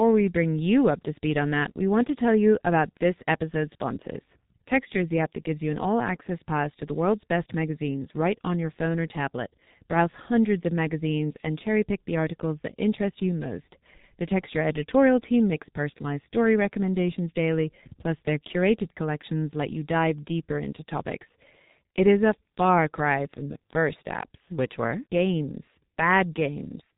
we bring you up to speed on that, we want to tell you about this episode's sponsors. Texture is the app that gives you an all access pass to the world's best magazines right on your phone or tablet. Browse hundreds of magazines and cherry pick the articles that interest you most. The Texture editorial team makes personalized story recommendations daily, plus, their curated collections let you dive deeper into topics. It is a far cry from the first apps, which were games, bad games,